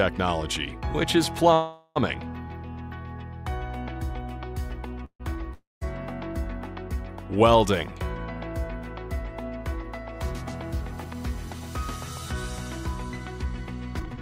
technology, which is plumbing. Welding.